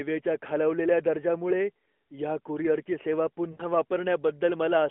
सेवेच्या खालावलेल्या दर्जामुळे या कुरिअरची सेवा पुन्हा वापरण्याबद्दल मला